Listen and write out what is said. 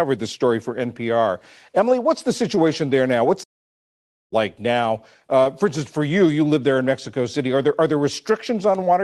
covered this story for NPR. Emily, what's the situation there now? What's like now? Uh, for instance, for you, you live there in Mexico City. Are there are there restrictions on water